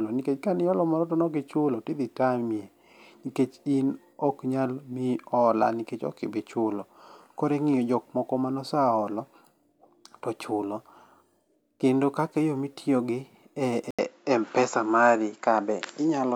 nikech kane iolo moro to ne ok ichulo tidhi tami nikech in ok nyal miyi hola nikech ok ibi chulo. Koro ing'iyo jokmane oseolo to chulo. Kendo kaka yoo mitiyo gi Mpesa mari kabe inyalo